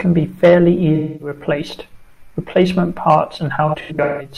can be fairly easily replaced; replacement parts and how-to guides